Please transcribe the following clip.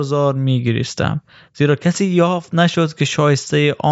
زار گریستم زیرا کسی یافت نشد که شایسته آن